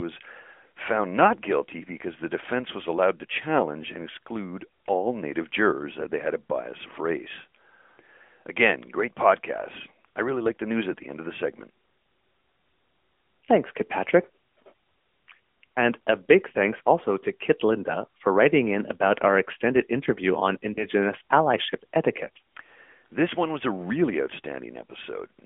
was found not guilty because the defense was allowed to challenge and exclude all native jurors that they had a bias of race. Again, great podcast. I really like the news at the end of the segment. Thanks, Kit Patrick. And a big thanks also to Kit Linda for writing in about our extended interview on Indigenous allyship etiquette. This one was a really outstanding episode.